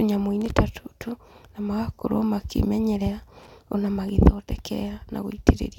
tũnyamu-ini ta tũtũ na magakorwo makĩmenyerera, ona magĩthondekera na gũitirĩria